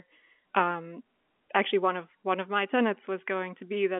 um actually one of one of my tenets was going to be that